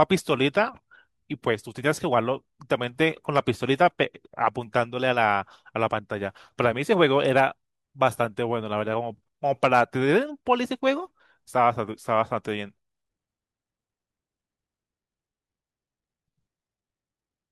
una pistolita y pues tú tenías que jugarlo justamente con la pistolita pe- apuntándole a la, a la pantalla. Para mí ese juego era bastante bueno, la verdad, como, como para tener un poli ese juego, estaba bastante, estaba bastante bien.